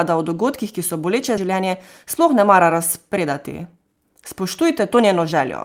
da o dogodkih, ki so boleče življenje, sploh ne mara razpredati, spoštujte to njeno željo!